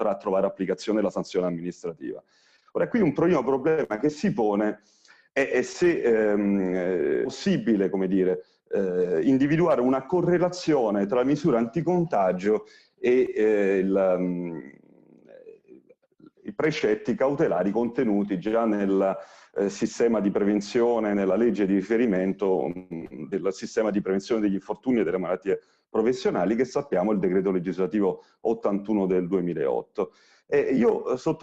trovare applicazione la sanzione amministrativa. Ora, qui un primo problema che si pone è, è se ehm, eh, possibile, come dire, eh, individuare una correlazione tra la misura anticontagio e eh, il, mm, precetti cautelari contenuti già nel eh, sistema di prevenzione, nella legge di riferimento mm, del sistema di prevenzione degli infortuni e delle malattie professionali che sappiamo il decreto legislativo 81 del 2008. E io eh, sotto